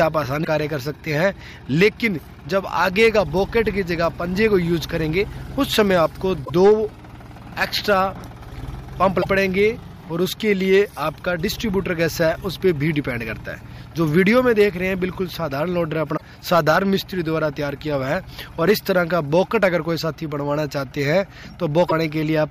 आप आसानी कार्य कर सकते हैं लेकिन जब आगे का बॉकेट की जगह पंजे को यूज करेंगे उस समय आपको दो एक्स्ट्रा पंप पड़ेंगे और उसके लिए आपका डिस्ट्रीब्यूटर कैसा है उस पर भी डिपेंड करता है जो वीडियो में देख रहे हैं बिल्कुल साधारण लोडर अपना साधारण मिस्त्री द्वारा तैयार किया हुआ है और इस तरह का बॉकट अगर कोई साथी बनवाना चाहते हैं तो बॉकट बनवाने के लिए आप